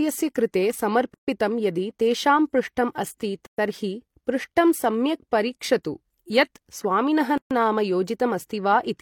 कृते समर्पितं यदि तेषां पृष्ठम् अस्ति तर्हि पृष्ठं सम्यक् परीक्षतु यत् स्वामिनः नाम योजितम् अस्ति वा इति।